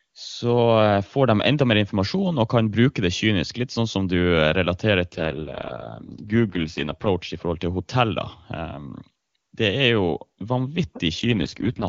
så eh, får de enda mer informasjon og kan bruke det kynisk. Litt sånn som du eh, relaterer til eh, Google sin approach i forhold til hoteller. Eh, det er jo vanvittig kynisk uten